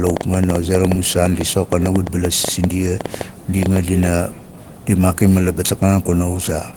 divaloupman o a ze ra mu saan ndi so kana wut balas sindia ndi anga di- di maakim a labata kanaan kuna wuzaa